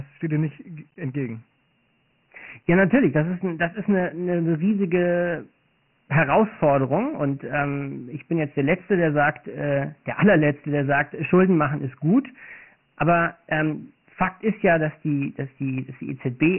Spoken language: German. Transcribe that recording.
das steht dem nicht entgegen. Ja, natürlich. Das ist, das ist eine, eine ne riesige Herausforderung und ähm, ich bin jetzt der Letzte, der sagt, äh, der allerletzte, der sagt, Schulden machen ist gut. Aber ähm, Fakt ist ja, dass die, dass die, dass die EZB